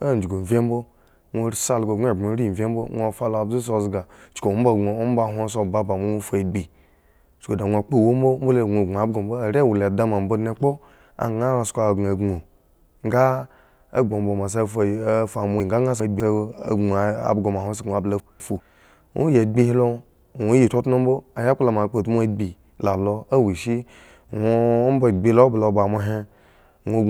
anjugu mryembo duro si algo gŋo ebme urii mrye mbo dwo falo ambze su zga chuku omba omba hwon so ba ba ŋwo fu agbi chuku da nnha kpo ewu mbo mbole dno gbon aabyo mbo are la wo la eda ma mbole kpo a nha sko kaŋ gboŋ nga agbu omba oma sa fu ma agni nga nha sa gbon abhgo moa hwon a sa blii fu ŋwo yi agbi hi lo ŋwo yi tno tro mbo ayukla ma kpo utmu agbi la lo a wo shi nwo omba agbi lo abli ba mo he ŋwo